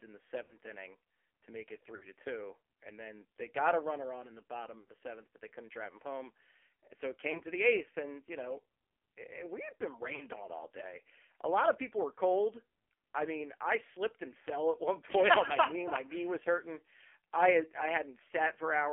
in the seventh inning to make it three to two, and then they got a runner on in the bottom the seventh, but they couldn't drive him home. So it came to the eighth, and you know Eh, we've been rained on all day. A lot of people were cold. I mean, I slipped and fell at one point on my knee. My knee was hurting. I I hadn't sat for